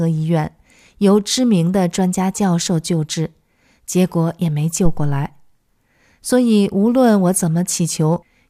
医院，由知名的专家教授救治，结果也没救过来。所以无论我怎么祈求，